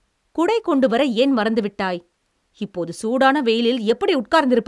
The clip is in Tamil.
குடை கொண்டு வர ஏன் மறந்துவிட்டாய்? இப்போது சூடான வெயிலில் எப்படி உட்கார்ந்திருப்பது?